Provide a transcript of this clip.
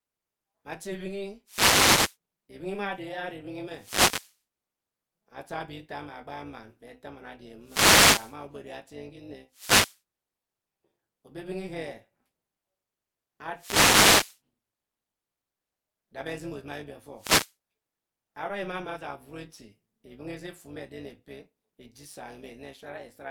Macha ewingi ewingi da arre ewingi me macha abi itta amaa atta man adem mbuma kama ogbe da ka achen gi nne obi ewingi ke atte da abhe assim osima be bhe vor arobhi mama ada vora echi ewingi essa effu